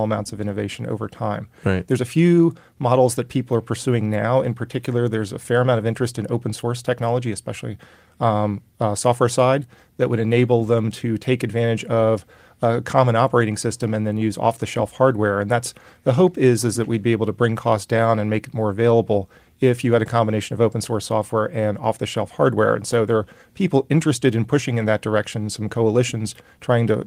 amounts of innovation over time. Right. There's a few models that people are pursuing now. In particular, there's a fair amount of interest in open source technology, especially um, uh, software side, that would enable them to take advantage of a common operating system and then use off-the-shelf hardware. And that's the hope is is that we'd be able to bring costs down and make it more available if you had a combination of open source software and off the shelf hardware. And so there are people interested in pushing in that direction, some coalitions trying to,